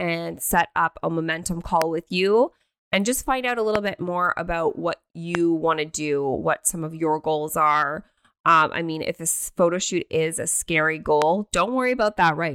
and set up a momentum call with you and just find out a little bit more about what you want to do, what some of your goals are. Um, I mean, if this photo shoot is a scary goal, don't worry about that right